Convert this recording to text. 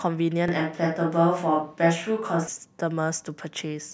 convenient and palatable for bashful customers to purchase